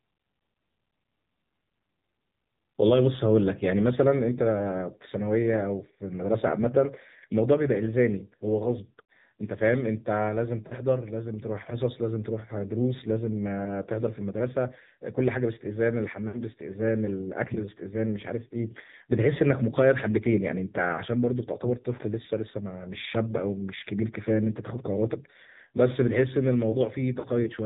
والله بص هقول لك يعني مثلا انت في ثانويه او في المدرسه عامه الموضوع بيبقى الزامي هو غصب انت فاهم انت لازم تحضر لازم تروح حصص لازم تروح دروس لازم آه، تحضر في المدرسه كل حاجه باستئذان الحمام باستئذان الاكل باستئذان مش عارف ايه بتحس انك مقيد حبتين يعني انت عشان برضو تعتبر طفل لسه لسه ما مش شاب او مش كبير كفايه ان انت تاخد قراراتك بس بتحس ان الموضوع فيه تقيد شويه